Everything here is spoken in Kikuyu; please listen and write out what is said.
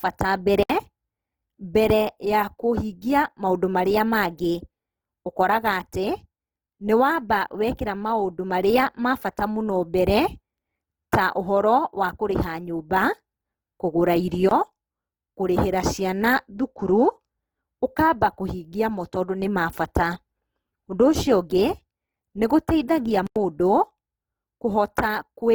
bata mbere, mbere ya kũhingia maũndũ marĩa mangĩ. Ũkoraga atĩ nĩwamba wekĩra maũndũ marĩa ma bata mũno mbere, ta ũhoro wa kũrĩha nyũmba, kũgũra irio, kũrĩhĩra ciana thukuru, ũkamba kũhingia mo tondũ nĩ mabata. Ũndũ ũcio ũngĩ, nĩgũteithagia mũndũ kũhota